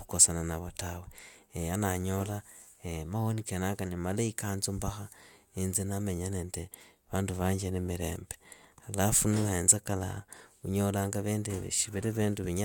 khukosana navo tawe andanyola mahoni kenaka ni malahi kaanzumbakha, inze ndamenya nende vandu vanje ni mirembe. Alafu nuuhenza kalaha unyolanga vinduivi shi vili vindu vinyala